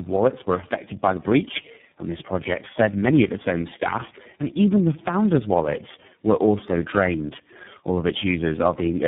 of wallets were affected by the breach, and this project said many of its own staff and even the founders' wallets were also drained. All of its users are being